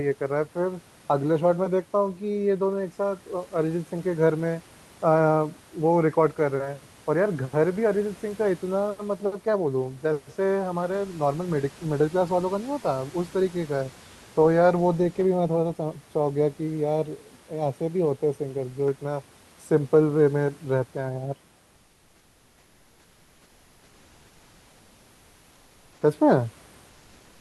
ये कर रहा है फिर अगले शॉट में देखता हूँ कि ये दोनों एक साथ अ, अरिजीत सिंह के घर में अ, वो रिकॉर्ड कर रहे हैं और यार घर भी अरिजीत सिंह का इतना मतलब क्या बोलूं जैसे हमारे नॉर्मल मिडिल मिडिल क्लास वालों का नहीं होता उस तरीके का है तो यार वो देख के भी मैं थोड़ा सा चौ- चौंक गया कि यार ऐसे भी होते हैं सिंगर जो इतना सिंपल वे में रहते हैं यार सच में